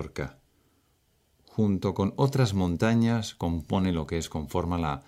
Mallorca. Junto con otras montañas compone lo que es conforma la